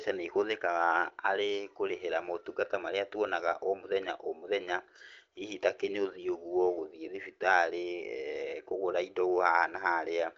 nĩihũthĩkaga harĩ kũrĩhĩra motungata marĩa tuonaga o mũthenya o mũthenya, hihi ta kĩnyũthi ũguo, gũthiĩ thibitarĩ, kũgũra indo haha na harĩa.